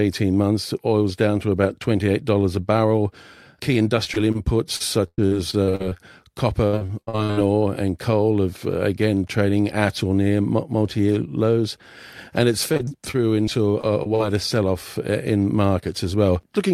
18 months. Oil's down to about $28 a barrel key industrial inputs such as uh, copper, iron ore, and coal of uh, again trading at or near multi-year lows, and it's fed through into a, a wider sell-off uh, in markets as well. Looking